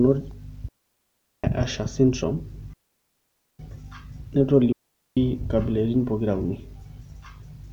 e Usher syndrome natolimuoki nkabilaritinI, II, and III.